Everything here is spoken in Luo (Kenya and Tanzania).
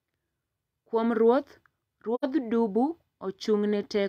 Kuom ruoth, ruodh dubu ochung'ne